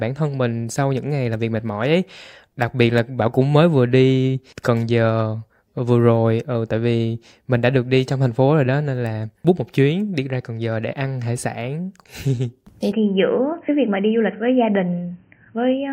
bản thân mình sau những ngày làm việc mệt mỏi ấy. Đặc biệt là bảo cũng mới vừa đi Cần Giờ vừa rồi ừ, tại vì mình đã được đi trong thành phố rồi đó nên là bút một chuyến đi ra Cần Giờ để ăn hải sản. Vậy thì giữa cái việc mà đi du lịch với gia đình với